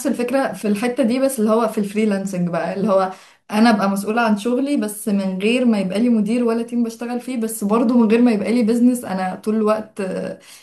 الفكرة في الحتة دي بس اللي هو في الفريلانسنج بقى اللي هو انا ابقى مسؤولة عن شغلي بس من غير ما يبقى لي مدير ولا تيم بشتغل فيه بس برضه من غير ما يبقى لي بيزنس انا طول الوقت آه،